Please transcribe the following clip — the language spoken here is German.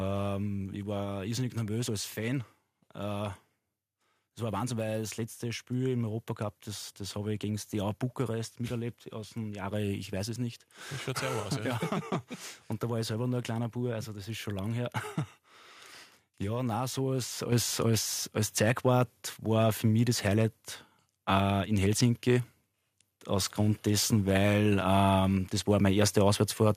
Ähm, ich war irrsinnig nervös als Fan. Äh, war Wahnsinn, weil das letzte Spiel im Europacup, das, das habe ich gegen die Jahr Bukarest miterlebt, aus den Jahren, ich weiß es nicht. Das schaut selber aus, ja. ja. Und da war ich selber nur ein kleiner Bub, also das ist schon lang her. Ja, nein, so als, als, als, als Zeugwart war für mich das Highlight äh, in Helsinki. Aus Grund dessen, weil ähm, das war meine erste Auswärtsfahrt